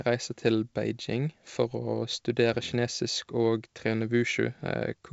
Jeg reiste til Beijing for å studere kinesisk og trene wushu, kung